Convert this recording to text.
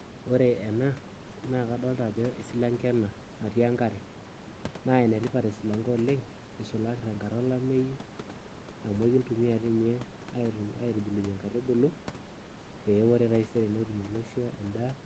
ore ena naa kadoolta ajo esilanke ena natii enkare. nisulaki tenkata olameyu amu ekintumia dii ninye aitubulunye nkaitubulu, peeku ore taisere netum olosho edaa,